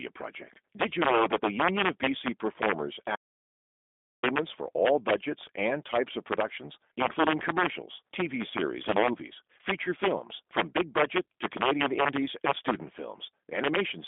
project. Did you know that the Union of BC Performers, agreements for all budgets and types of productions, including commercials, TV series and movies, feature films, from big budget to Canadian indies and student films, animation